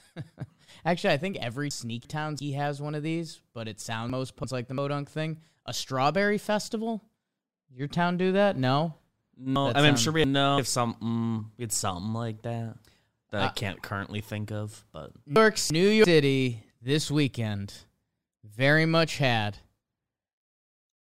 Actually, I think every town sneaky has one of these, but it sounds like the most podunk thing. A strawberry festival? Your town do that? No. No, I mean I'm sure we have some. Mm, we had something like that that I uh, can't currently think of, but New York City this weekend very much had